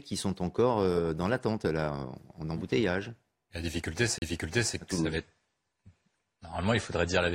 qui sont encore dans l'attente, là, en embouteillage. La difficulté, c'est que ça va Normalement, il faudrait dire la vérité aux Français